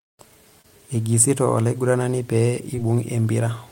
Eigisito olaiguranani pee ebung' empira.